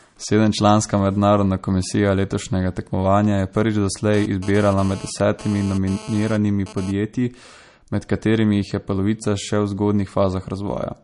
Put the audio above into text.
Sedemčlanska mednarodna komisija letošnjega tekmovanja je prvič doslej izbirala med desetimi nominiranimi podjetji, med katerimi jih je polovica še v zgodnjih fazah razvoja.